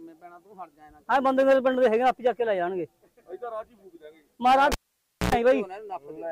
ਜੰਮੇ ਪੈਣਾ ਤੂੰ ਹਟ ਜਾ ਹਾਂ ਬੰਦੇ ਮੇਰੇ ਪਿੰਡ ਦੇ ਹੈਗੇ ਆਪੀ ਚੱਕ ਕੇ ਲੈ ਜਾਣਗੇ ਇਧਰ ਰਾਜੀ ਫੂਕ ਜਾਗੇ ਮਹਾਰਾਜ ਜਾਈ ਬਾਈ ਨੱਪ